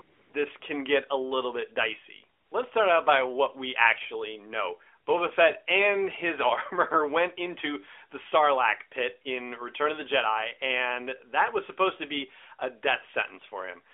this can get a little bit dicey. Let's start out by what we actually know. Boba Fett and his armor went into the Sarlacc pit in Return of the Jedi, and that was supposed to be a death sentence for him.